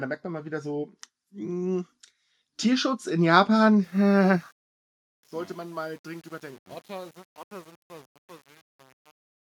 da merkt man mal wieder so, mh, hm, Tierschutz in Japan äh, sollte man mal dringend überdenken. Otter sind, Otter sind zwar super süß, aber dann schaut euch einfach